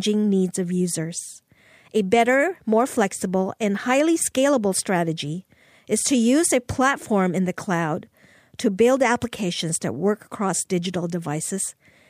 needs of users. A better, more flexible, and highly scalable strategy is to use a platform in the cloud to build applications that work across digital devices